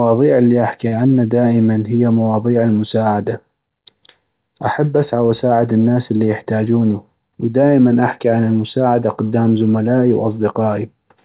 المواضيع الي احكي عنا دائماً هي مواضيع المساعدة ، احب أسعى واساعد الناس اللي يحتاجوني ، ودائماً احكي عن المساعدة قدام زملائي واصدقائي